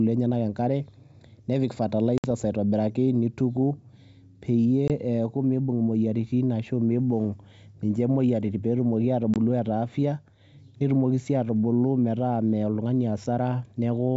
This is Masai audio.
enyenak nkaree, nepik fatalaisas aitibirakii neitukuu peyie eakuu meibung moyaritin ashuu meibung ninshe moyaritin pootumokii atubuluu eataa afyaa notumokii sii atubuluu petaa meyaa meyaa ltunganii hasaraa naaku